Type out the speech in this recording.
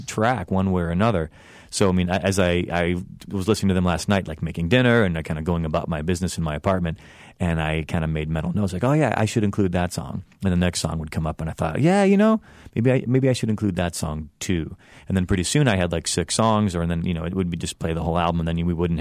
track, one way or another. So I mean, as I, I was listening to them last night, like making dinner and kind of going about my business in my apartment, and I kind of made mental notes like, oh yeah, I should include that song. And the next song would come up, and I thought, yeah, you know, maybe I, maybe I should include that song too. And then pretty soon I had like six songs, or and then you know it would be just play the whole album, and then we wouldn't